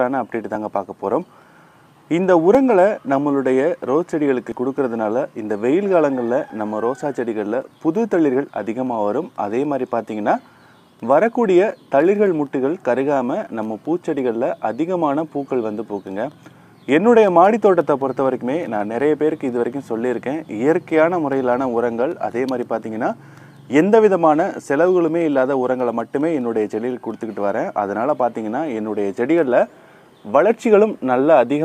update தாங்க பார்க்க போகிறோம் இந்த உரங்களை நம்மளுடைய ரோஸ் செடிகளுக்கு கொடுக்கறதுனால இந்த வெயில் காலங்களில் நம்ம ரோசா செடிகளில் புது தளிர்கள் அதிகமாக வரும் அதே மாதிரி பார்த்திங்கன்னா வரக்கூடிய தளிர்கள் முட்டுகள் கருகாமல் நம்ம பூச்செடிகளில் அதிகமான பூக்கள் வந்து பூக்குங்க என்னுடைய மாடி தோட்டத்தை பொறுத்த வரைக்குமே நான் நிறைய பேருக்கு இது வரைக்கும் சொல்லியிருக்கேன் இயற்கையான முறையிலான உரங்கள் அதே மாதிரி பார்த்தீங்கன்னா எந்த விதமான செலவுகளுமே இல்லாத உரங்களை மட்டுமே என்னுடைய செடியில் கொடுத்துக்கிட்டு வரேன் அதனால் பார்த்தீங்கன்னா என்னுடைய செடிகளில் வளர்ச்சிகளும் நல்லா அதிகமாக